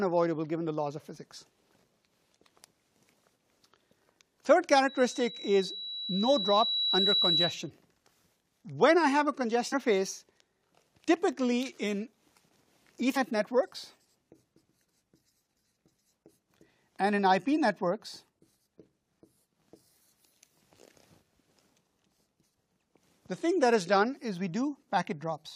unavoidable given the laws of physics. Third characteristic is no drop under congestion. When I have a congested interface, typically in Ethernet networks and in IP networks, The thing that is done is we do packet drops.